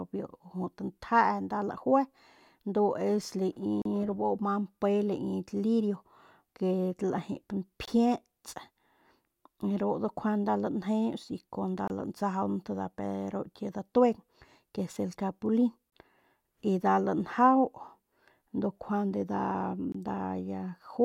juut njee o nda lajue ndu es lai bu ama mpe li kit lirio ke lejep pjiets ru njuande nda lanjeuts si con nda lantsajaunt kun nda kit datueng que es el capulin y nda lanjau ndu juande nda gajuayp